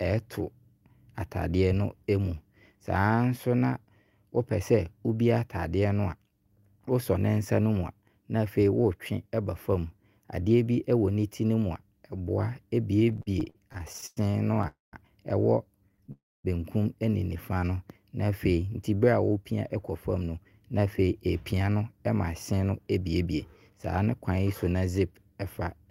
ɛto atadeɛ no ɛmu. Saa nso na wo pɛ sɛ wo bie atadeɛ no a wo sɔ nsa no mu na afei wo twe ba fam a adeɛ bi wɔ ne ti no mu a ɛboa biebie see no na afei ɛpian no ma see no biebie. Saa kwan yi so na zip ɔfa